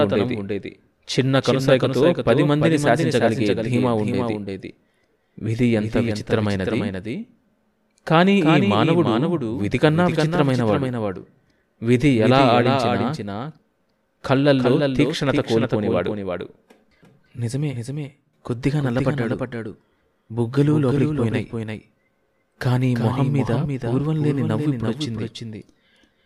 హుందాతనం ఉండేది చిన్న కనుసైకతో పది మందిని శాసించగలిగే ధీమా ఉండేది విధి ఎంత విచిత్రమైనది కానీ ఈ మానవుడు విధికన్నా విచిత్రమైనవాడు విధి ఎలా ఆడించినా కళ్ళల్లో తీక్షణత కోల్పోనివాడు నిజమే కొద్దిగా నల్లపడ్డాడు బుగ్గలు లోపలికి పోయినాయి కానీ మొహం మీద పూర్వం లేని నవ్వు ఇప్పుడొచ్చింది